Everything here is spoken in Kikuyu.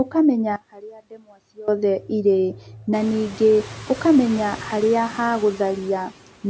Ũkamenya harĩa ndemwa ciothe irĩ, na ningĩ, ũkamenya harĩa ha gũtharia.